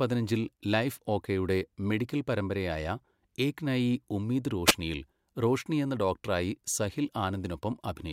പതിനഞ്ചിൽ , ലൈഫ് ഓകെയുടെ മെഡിക്കൽ പരമ്പരയായ ഏക് നയി ഉമ്മീദ് റോഷ്നിയിൽ റോഷ്നി എന്ന ഡോക്ടറായി സഹിൽ ആനന്ദിനൊപ്പം അഭിനയിച്ചു.